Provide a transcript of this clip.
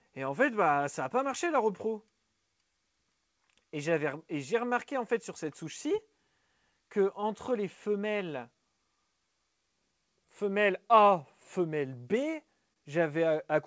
Et en fait, bah, ça n'a pas marché la repro. Et, j'ai remarqué en fait sur cette souche-ci que entre les femelles, femelle A, femelle B, j'avais